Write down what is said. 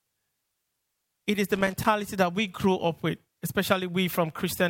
It is the mentality that we grew up with, especially we from Christian